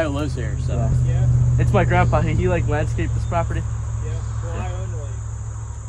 who lives here. So yeah, yeah. it's my grandpa. He, he like landscaped this property. Yeah, well, yeah. I own the lake.